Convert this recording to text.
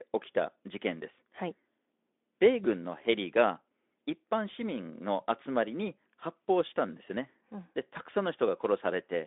起きた事件です、はい、米軍のヘリが一般市民の集まりに発砲したんですね、うん、でたくさんの人が殺されて